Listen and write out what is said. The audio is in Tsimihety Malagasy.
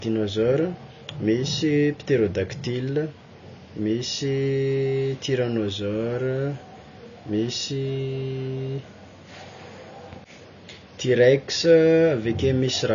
dinôzoro misy pterodactyl, misy tyranausor, misy tyrex, aveke misy